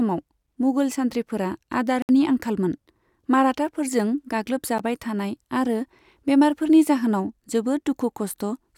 समाव मुगल सान्थ्रिफोरा आदारनि आंखालमोन, माराथाफोरजों गाग्लोबजाबाय थानाय आरो बेमारफोरनि जाहोनाव जोबोद दुखु खस्ट'